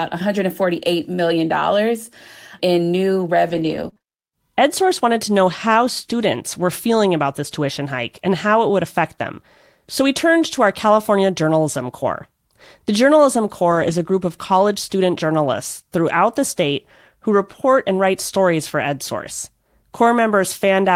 $148 million in new revenue EdSource wanted to know how students were feeling about this tuition hike and how it would affect them. So we turned to our California Journalism Corps. The Journalism Corps is a group of college student journalists throughout the state who report and write stories for EdSource. Corps members fanned